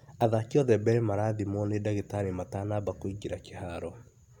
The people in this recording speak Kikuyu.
Athaki othe mbele marathimwo nĩ dagĩtarĩ matanaba kwĩngĩra kĩharo